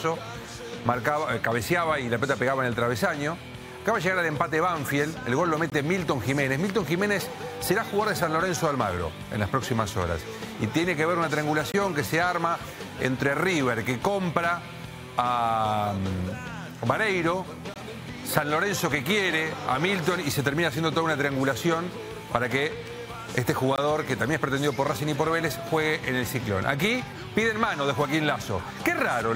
marcaba, eh, cabeceaba y la pelota pegaba en el travesaño. Acaba de llegar al empate Banfield, el gol lo mete Milton Jiménez. Milton Jiménez será jugador de San Lorenzo de Almagro en las próximas horas. Y tiene que ver una triangulación que se arma entre River, que compra a mm, Vareiro, San Lorenzo que quiere a Milton y se termina haciendo toda una triangulación para que este jugador, que también es pretendido por Racing y por Vélez, juegue en el ciclón. Aquí piden mano de Joaquín Lazo. Qué raro